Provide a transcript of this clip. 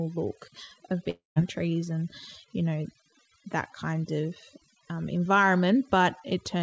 look of being around trees and you know that kind of um, environment but it turned